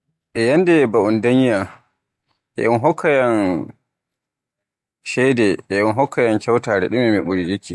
E yannde ba un danyiyan e un hokkayan ceede e un hokkayan kewtaare ɗume mi ɓuri yikki.